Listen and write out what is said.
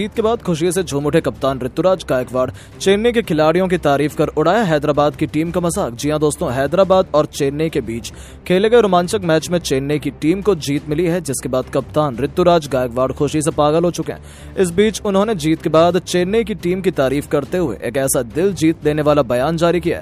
जीत के बाद खुशी से झूम उठे कप्तान ऋतुराज गायकवाड़ चेन्नई के खिलाड़ियों की तारीफ कर उड़ाया हैदराबाद की टीम का मजाक जी हाँ दोस्तों हैदराबाद और चेन्नई के बीच खेले गए रोमांचक मैच में चेन्नई की टीम को जीत मिली है जिसके बाद कप्तान ऋतुराज गायकवाड़ खुशी से पागल हो चुके हैं इस बीच उन्होंने जीत के बाद चेन्नई की टीम की तारीफ करते हुए एक ऐसा दिल जीत देने वाला बयान जारी किया